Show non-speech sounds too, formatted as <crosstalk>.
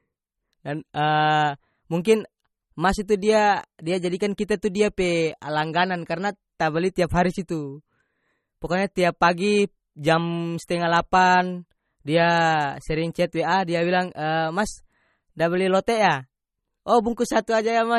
dan <hesitation> mungkin mas itu dia- dia jadikan kita tu dia pe a langganan karena ta beli tiap hari situ pokonya tiap pagi jam stenga lapan dia sering cet wa dia bilang <hesitation> mas da beli lote yah oh bungkus satu aja ya